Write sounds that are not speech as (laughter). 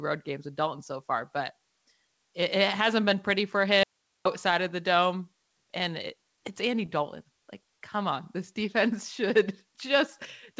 road games with Dalton so far, but it, it hasn't been pretty for him outside of the dome. And it, it's Andy Dalton come on, this (laughs) defense should just